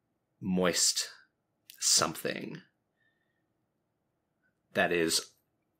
moist something that is